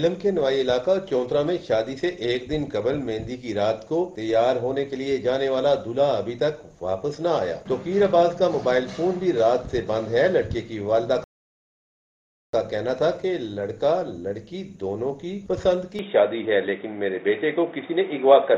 کے نوائی علاقہ چونترا میں شادی سے ایک دن قبل مہندی کی رات کو تیار ہونے کے لیے جانے والا ابھی تک واپس نہ آیا تو عباس کا موبائل فون بھی رات سے بند ہے لڑکے کی والدہ کا کہنا تھا کہ لڑکا لڑکی دونوں کی پسند کی شادی ہے لیکن میرے بیٹے کو کسی نے اگوا کر